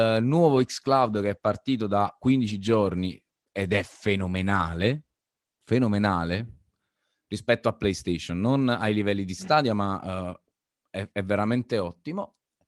nuovo xCloud che è partito da 15 giorni ed è fenomenale, fenomenale rispetto a PlayStation, non ai livelli di Stadia, ma uh, è, è veramente ottimo.